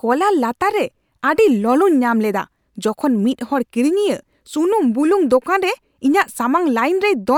collar ᱞᱟᱛᱟᱨ ᱨᱮ ᱟᱹᱰᱤ ᱞᱚᱞᱚᱧ ᱧᱟᱢ ᱞᱮᱫᱟ ᱡᱚᱠᱷᱚᱱ ᱢᱤᱫᱦᱚᱲ ᱠᱤᱨᱤᱧᱤᱭᱟᱹ ᱥᱩᱱᱩᱢᱼᱵᱩᱞᱩᱝ ᱫᱳᱠᱟᱱ ᱨᱮ ᱤᱧᱟᱹᱜ ᱥᱟᱢᱟᱝ ᱞᱟᱭᱤᱱ ᱨᱮᱭ ᱫᱚᱱ